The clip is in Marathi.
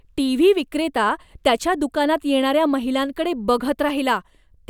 टी. व्ही. विक्रेता त्याच्या दुकानात येणाऱ्या महिलांकडे बघत राहिला,